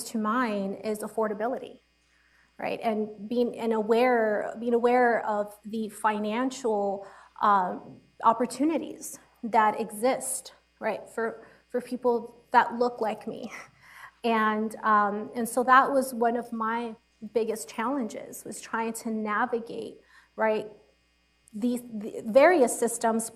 to mind is affordability, right? And being and aware being aware of the financial um, opportunities that exist, right, for for people that look like me. And, um, and so that was one of my biggest challenges was trying to navigate, right, these the various systems,